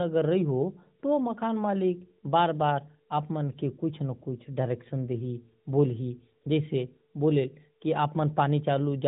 रहे ले मकान मालिक कुछ न कुछ बोलहे। जैसे पानी